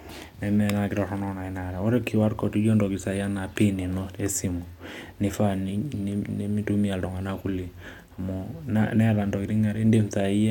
nemetoronok inakata nimintumia ltung'anak kulie neeta ntokitin aare neaku indim iyie